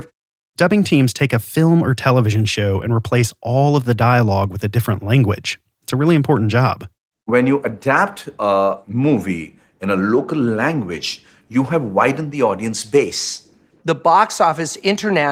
Dubbing teams take a film or television show and replace all of the dialogue with a different language. It's a really important job. When you adapt a movie in a local language, you have widened the audience base the box office internationally